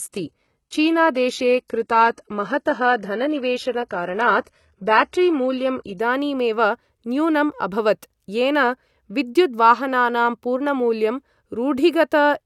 अस्ति। चिनादेशे कृतात् महतः धननिवेशनकारणात् ब्याटरी मूल्यं इदानीमेव न्यूनम् अभवत् येन विद्युद्वाहनानां पूर्णमूल्यं रूढिगत